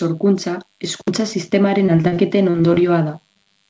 sorkuntza hezkuntza sistemaren aldaketen ondorioa da.